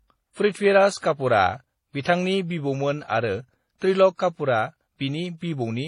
पृथ्वीराज कापूरआ बिथांनि बिबौमोन आरो त्रिलक कापूरआ बिनि बिबौनि